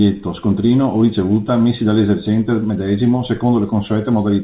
biglietto, scontrino o ricevuta messi dall'esercente medesimo secondo le consuete modalità